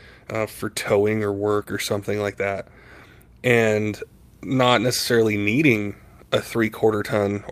uh, for towing or work or something like that. And not necessarily needing a three quarter ton